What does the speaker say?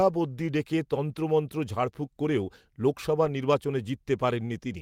ওঝাবদ্যি ডেকে তন্ত্রমন্ত্র ঝাড়ফূঁক করেও লোকসভা নির্বাচনে জিততে পারেননি তিনি